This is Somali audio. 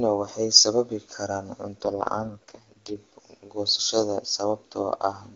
waxay sababi karaan cunto-la'aan ka dib goosashada sababtoo ah